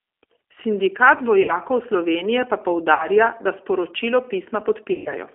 Sindikat vojakov Slovenije pa poudarja, da sporočilo pisma podpirajo.